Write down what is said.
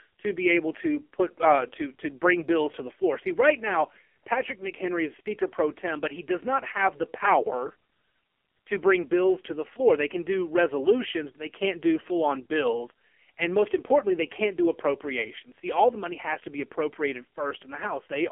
to be able to put uh, to to bring bills to the floor. See, right now Patrick McHenry is Speaker pro tem, but he does not have the power to bring bills to the floor. They can do resolutions, but they can't do full on bills. And most importantly, they can't do appropriations. See, all the money has to be appropriated first in the House. They